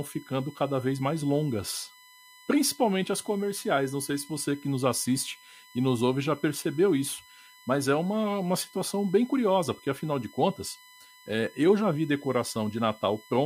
ficando cada vez mais longas, principalmente as comerciais. Não sei se você que nos assiste e nos ouve já percebeu isso, mas é uma, uma situação bem curiosa, porque afinal de contas, é, eu já vi decoração de Natal pronta